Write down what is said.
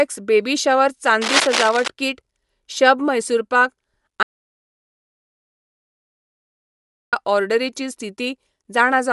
baby shower चांदी सजावट किट, शब म्हैसूर पाक ऑर्डरीची स्थिती जाणा